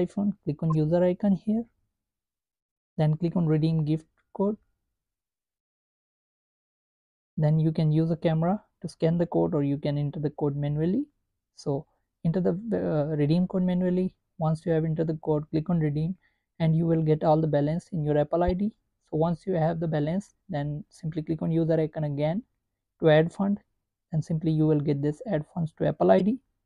iphone click on user icon here then click on redeem gift code then you can use a camera to scan the code or you can enter the code manually so enter the uh, redeem code manually once you have entered the code click on redeem and you will get all the balance in your apple id so once you have the balance then simply click on user icon again to add fund and simply you will get this add funds to apple id